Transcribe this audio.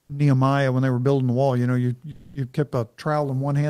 Nehemiah when they were building the wall. You know, you, you you kept a trowel in one hand